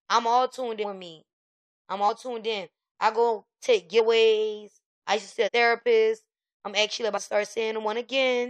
I'm all tuned in with me. I'm all tuned in. I go take getaways. I used to see a therapist. I'm actually about to start seeing one again.